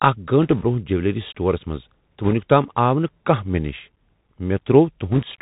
اکھ گٲنٛٹہٕ برونٛہہ جویلری سٹورس منٛز تہٕ ونیک تام آو نہ کانہہ مےٚ نش۔ مےٚ تروو تُہند